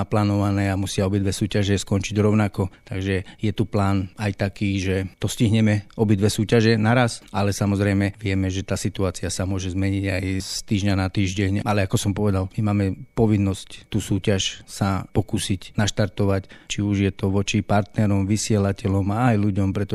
naplánované a musia obidve súťaže skončiť rovnako. Takže je tu plán aj taký, že to stihneme obidve súťaže naraz, ale samozrejme vieme, že tá situácia sa môže zmeniť aj z týždňa na týždeň. Ale ako som povedal, my máme povinnosť tú súťaž sa pokúsiť naštartovať, či už je to voči pár partnerom, vysielateľom a aj ľuďom, pretože